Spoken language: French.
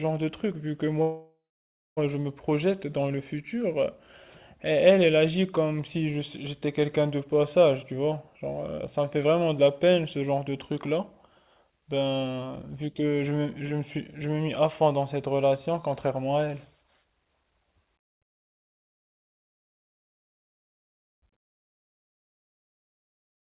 genre de truc vu que moi, je me projette dans le futur. Et elle, elle agit comme si je- j'étais quelqu'un de passage, tu vois. Genre, euh, ça me fait vraiment de la peine, ce genre de truc-là. Ben, vu que je me, je me suis, je me mis à fond dans cette relation, contrairement à elle.